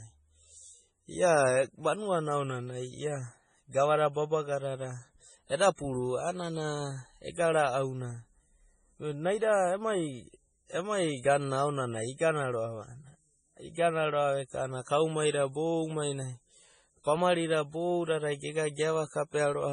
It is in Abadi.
ia vanuana aonanai ia gava da babagada eda puru danana ega ra’au na, naida emai, emai ganuna aonanai iagana roa’va a’anana iagana roa’va eka’ananai kau mai da boumainai, pamili boudadai gegena ge’ava kapea roa’va,